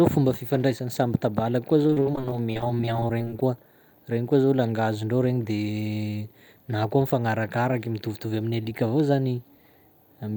fomba fifandraisan'ny samby tabalaky koa zao reo manao miao-miao regny koa, regny koa zao langagendreo regny de na koa mifagnarakaraky mitovitovy amin'ny alika avao zany i,